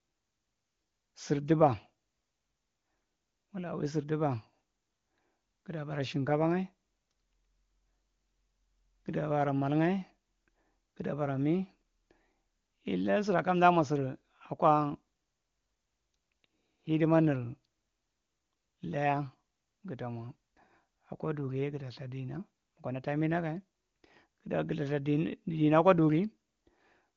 sirdiba mugla wi sir diba gida bara shiinkafa ngai giɗa baru mal’ngai gida bara mi illa sira kanɗaamwa sir akwa hidimu nir laya giɗa mwa akwa duriye gida ltha dina mokona taambi nagae gida gida dina kwa duri